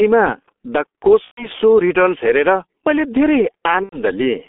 टिभीमा "the Cosby show" returns हेरेर मैले धेरै आनन्द लिएँ।